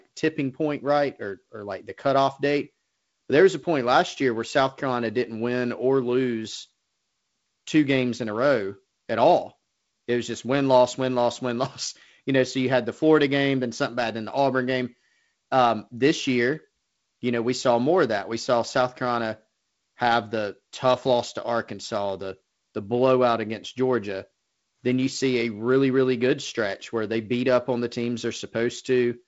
tipping point right or or like the cutoff date. But there was a point last year where South Carolina didn't win or lose two games in a row at all. It was just win loss win loss win loss. You know, so you had the Florida game, then something bad, then the Auburn game. Um, this year, you know, we saw more of that. We saw South Carolina have the tough loss to Arkansas, the the blowout against Georgia then you see a really, really good stretch where they beat up on the teams they're supposed to.